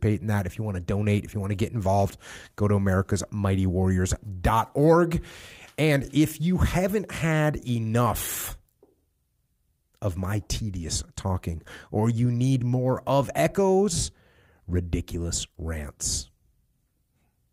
in that, if you want to donate, if you want to get involved, go to americasmightywarriors.org. And if you haven't had enough of my tedious talking or you need more of Echo's ridiculous rants,